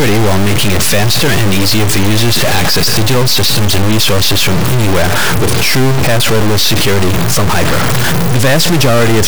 while making it faster and easier for users to access digital systems and resources from anywhere with true passwordless security from HYPR. The vast majority of